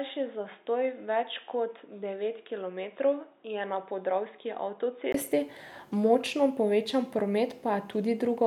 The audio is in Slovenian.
zastoj, več kot devet kilometrov, je na podravski avtocesti, močno povečan promet pa je tudi